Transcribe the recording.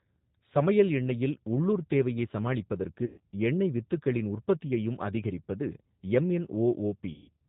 சமையல் எண்ணெயில் உள்ளூர்த் தேவையை சமாளிப்பதற்கு எண்ணெய் வித்துக்களின் உற்பத்தியையும் அதிகரிப்பது எம்என்ஓஓபி.